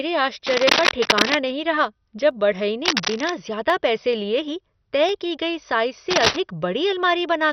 आश्चर्य का ठिकाना नहीं रहा जब बढ़ई ने बिना ज्यादा पैसा लिए ही तय की गई साइज से अधिक बड़ी अलमारी बना